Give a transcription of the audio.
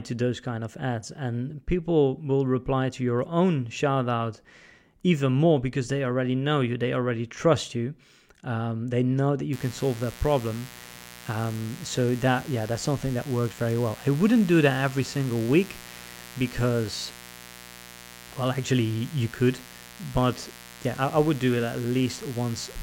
to those kind of ads, and people will reply to your own shout out even more because they already know you, they already trust you, um, they know that you can solve that problem. Um, so that yeah, that's something that works very well. I wouldn't do that every single week because well, actually you could, but yeah, I, I would do it at least once